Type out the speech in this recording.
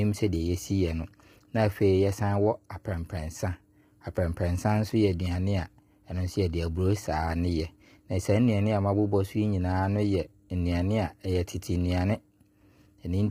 sɛdeɛ yɛsi yɛ no. Na afei yɛsan wɔ Aprɛnprɛnsa. Aprɛnprɛnsa nso yɛ aduane a ɔno nso, yɛde aburo saa ne yɛ. Saa nnuane yi a mabobo so yi nyinaa no yɛ nnuane a, ɛyɛ tete nnuane. Ɛno